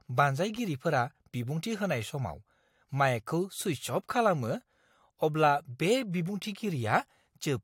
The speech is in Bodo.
बानजायगिरिफोरा बिबुंथि होनाय समाव माइकखौ सुइच अफ खालामो, अब्ला बे बिबुंथिगिरिया